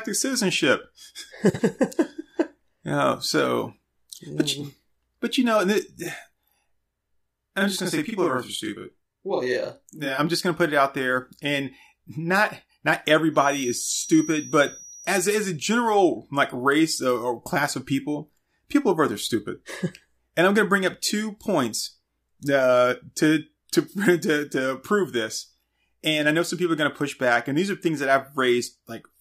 citizenship. Oh, so, but you, mm. but you know, I'm just gonna say people of Earth are stupid. Well, yeah, yeah. I'm just gonna put it out there, and not not everybody is stupid, but as as a general like race or, or class of people, people of Earth are stupid. and I'm gonna bring up two points uh, to, to to to prove this. And I know some people are gonna push back, and these are things that I've raised like